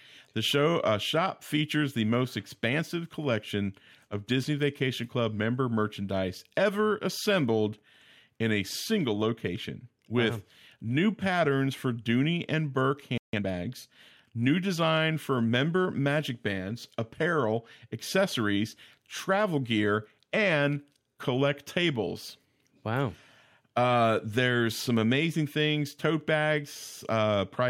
the show uh, shop features the most expansive collection of Disney Vacation Club member merchandise ever assembled in a single location, with wow. new patterns for Dooney and Bourke handbags, new design for member magic bands, apparel, accessories, travel gear, and collectables. Wow. Uh, there's some amazing things tote bags, uh, priced